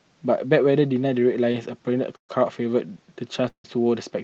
but bad weather denied the Red Lions a perennial crowd favourite the chance to wow the